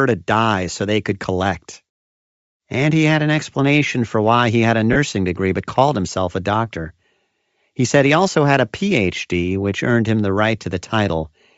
to die so they could collect. And he had an explanation for why he had a nursing degree but called himself a doctor. He said he also had a PhD, which earned him the right to the title,